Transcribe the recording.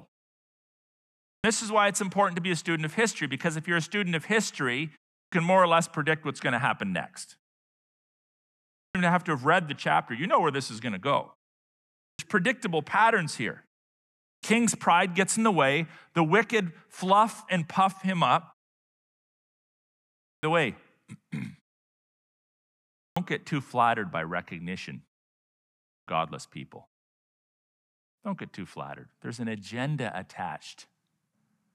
this is why it's important to be a student of history, because if you're a student of history, you can more or less predict what's going to happen next. don't even have to have read the chapter, you know where this is going to go. There's predictable patterns here. king's pride gets in the way, the wicked fluff and puff him up. the way, don't get too flattered by recognition from godless people. Don't get too flattered. There's an agenda attached